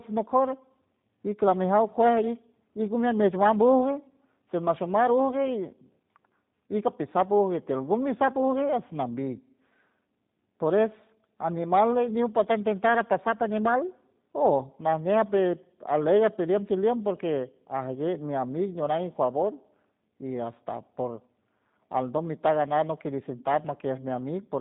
no coroj y clame jaow cue airk y gumi amesh guam bush ej tial mashom maro u ey iga pesabu gutield gumi sapu gu je nambi por es animale niun patar inventara pasar animal oo najñe aper aley aperien te liend porque aguie mi amig joray favor y hasta por aldom mitar ganar anok loque risentar lokie mi amig